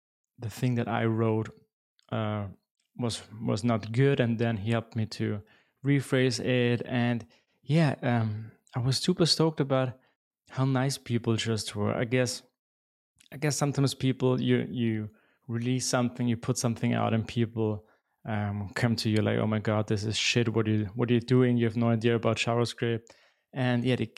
the thing that I wrote uh, was was not good, and then he helped me to rephrase it. And yeah, um, I was super stoked about how nice people just were. I guess, I guess sometimes people you you release something, you put something out, and people um, come to you like, "Oh my god, this is shit! What are you what are you doing? You have no idea about JavaScript." And yet, it